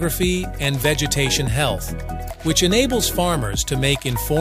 topography and vegetation health, which enables farmers to make informed